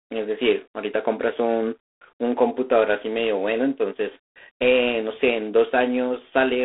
Es decir, ahorita compras un, un computador así medio bueno, entonces, eh, no sé, en dos años sale